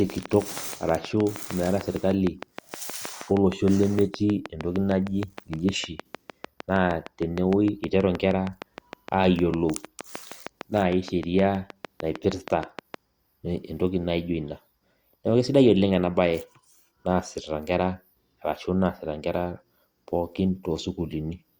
kitok arashuu meeta serkali olosho nemetii entoki naji iljedhi naa tenewueji eiteru inkera ayiolou naaji Sheria naipirta entoki naijo ina neeku isidai ena baye naasita ingera toosukuulini.